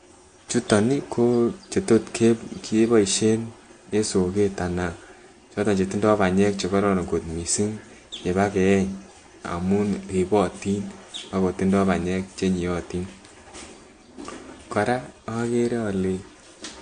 chuton nii ko chetot keboishen en soket anan choton chetindo panyek chekororon kot missing yebakeyeny amun ribotin ako tindo panyek chenyiotin, Koraa okere ole